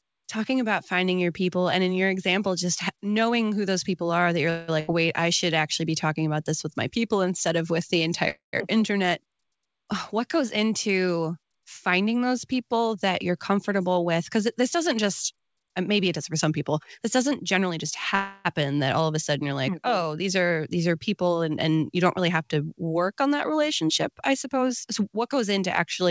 talking about finding your people and in your example just knowing who those people are that you're like wait i should actually be talking about this with my people instead of with the entire mm-hmm. internet what goes into finding those people that you're comfortable with because this doesn't just uh, maybe it does for some people this doesn't generally just happen that all of a sudden you're like mm-hmm. oh these are these are people and and you don't really have to work on that relationship i suppose so what goes into actually